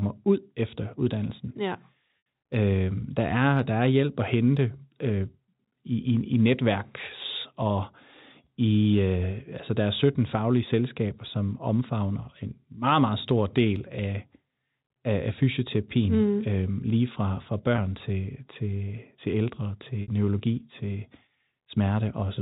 ud efter uddannelsen. Ja. Øh, der, er, der er hjælp at hente øh, i, i, i netværk og i, øh, altså der er 17 faglige selskaber, som omfavner en meget, meget stor del af, af, af fysioterapien, mm. øh, lige fra, fra børn til, til, til ældre, til neurologi, til smerte og så